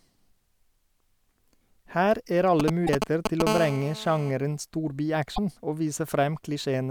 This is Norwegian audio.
Her er alle muligheter til å vrenge sjangeren storby-action og vise frem klisjeene.